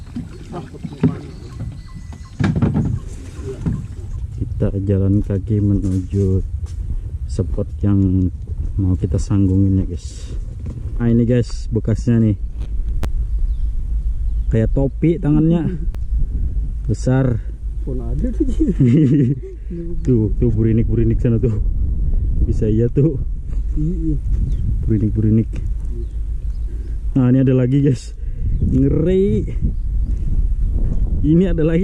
kita jalan kaki menuju spot yang mau kita sanggungin ya guys nah ini guys bekasnya nih kayak topi tangannya besar ada tuh tuh tuh burinik burinik sana tuh bisa iya tuh iya. burinik burinik nah ini ada lagi guys ngeri ini ada lagi